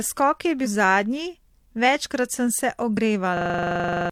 Preskok je zadnji, večkrat sem se ogrevala.